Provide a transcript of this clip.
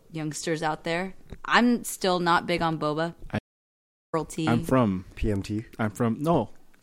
youngsters out there. I'm still not big on boba. I Pearl tea. I'm from PMT. I'm from no, it's